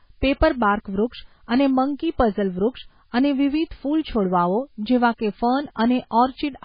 paperbark વૃક્ષ અને monkey puzzle વૃક્ષ અને વિવિધ ફૂલ છોડવાઓ જેવા કે ફર્ન અને ઓર્ચિડ